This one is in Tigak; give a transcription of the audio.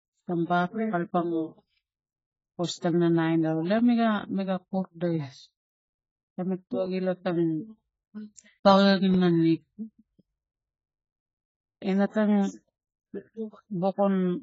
tam bap me kalapang kus tana naina wa mega mega pop dai kam mek tuagi la tang pagek ina nik ina tang bokan